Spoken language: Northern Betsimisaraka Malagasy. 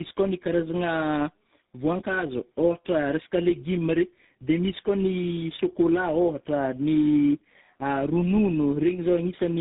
ko ny karazagna voankazo, ôhatra resaka legumes regny, de misy ko ny chocolat ôhatra, ny ronono regny zô anisagny